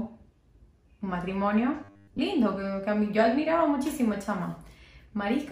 un matrimonio lindo, que, yo admiraba muchísimo, chama. Marisca